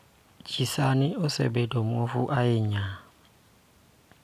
Ji sani osebedo muofu ahinya